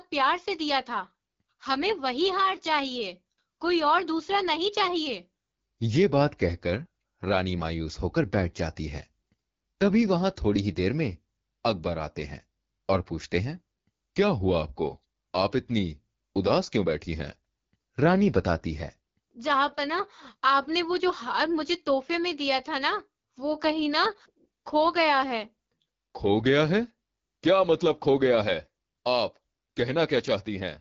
प्यार से दिया था हमें वही हार चाहिए कोई और दूसरा नहीं चाहिए ये बात कहकर रानी मायूस होकर बैठ जाती है तभी वहां थोड़ी ही देर में अकबर आते हैं और पूछते हैं क्या हुआ आपको आप इतनी उदास क्यों बैठी हैं रानी बताती है जहापना आपने वो जो हार मुझे तोहफे में दिया था ना वो कहीं ना खो गया है खो गया है क्या मतलब खो गया है आप कहना क्या चाहती हैं